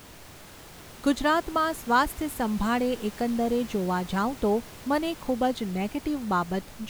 ગુજરાતમાં સ્વાસ્થ્ય સંભાળે એકંદરે જોવા જાઉં તો મને ખૂબ જ નૅગેટિવ બાબત